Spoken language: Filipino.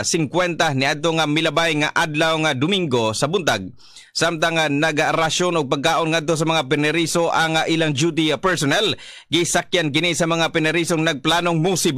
50 ni adtong milabay nga adlaw nga Domingo sa buntag samtang nga ah, nagarasyon og pagkaon ngadto sa mga pineriso ang ah, ilang duty personnel gisakyan kini sa mga pinerisong nagplanong musibat